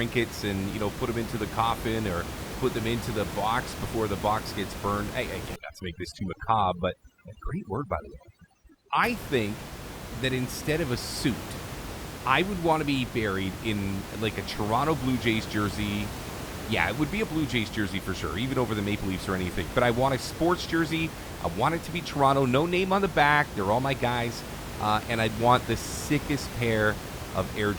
trinkets and you know put them into the coffin or put them into the box before the box gets burned. I, again, not to make this too macabre, but a great word by the way. I think that instead of a suit, I would want to be buried in like a Toronto Blue Jays jersey. Yeah, it would be a Blue Jays jersey for sure, even over the Maple Leafs or anything. But I want a sports jersey. I want it to be Toronto, no name on the back. They're all my guys. Uh, and I'd want the sickest pair of Air